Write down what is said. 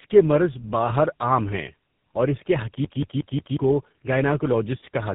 کے مرز باہر عام ہیں اور اِس کے حکیم کو گأناکولوجِسٹ کہا